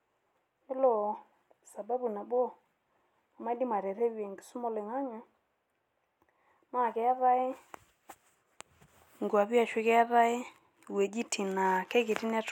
iyiolo sababu nabo nemaidim aterepie enkisuma olong'ang'e, naa keetae nkwapi ashu keetae iweujitin, naa kikiti